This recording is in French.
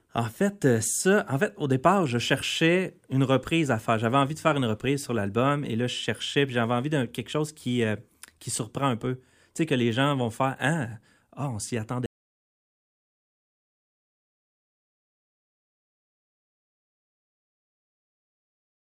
En fait, euh, ça, en fait, au départ, je cherchais une reprise à faire. J'avais envie de faire une reprise sur l'album et là, je cherchais, puis j'avais envie de quelque chose qui, euh, qui surprend un peu. Tu sais, que les gens vont faire ah, ah, on s'y attendait Chutlac,